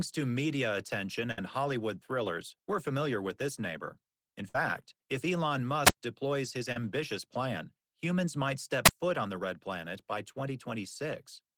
to media attention and Hollywood thrillers, we're familiar with this neighbor. In fact, if Elon Musk deploys his ambitious plan, humans might step foot on the red planet by 2026.